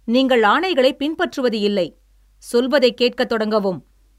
நீங்கள், ஆணைகளை பின்பற்றுவது இல்லை, சொல்வதை கேட்க தொடங்கவும்.